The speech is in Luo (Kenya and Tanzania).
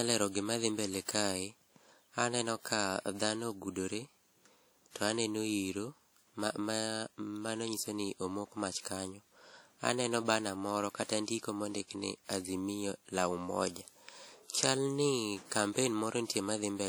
lero gima dhi mbele kae, aneno ka dhano ogudore to aneno iro ma mano nyiso ni omok mach kanyo . Aneno banner moro kata ndiko mondik ni Azimio La Umoja. Chal ni kampen moro nitie madhi mbele